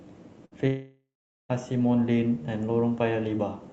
Faber Asimont Lane and Lorong Paya Lebar